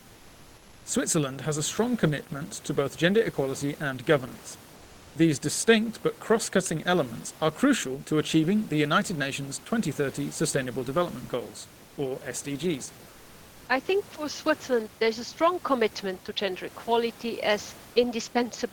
Switzerland has a strong commitment to both gender equality and governance. These distinct but cross cutting elements are crucial to achieving the United Nations 2030 Sustainable Development Goals, or SDGs. I think for Switzerland, there's a strong commitment to gender equality as indispensable